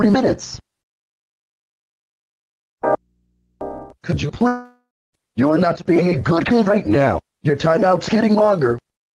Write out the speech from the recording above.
minutes. Could you please You're not being a good kid right now. Your timeout's getting longer.